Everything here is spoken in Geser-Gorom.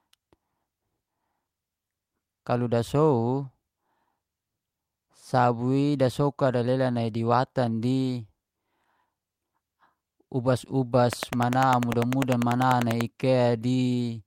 kalau dasow sabur dasow dalela nai di watan di ubas-ubas mudan mana mudan-mudan mana ni ke di,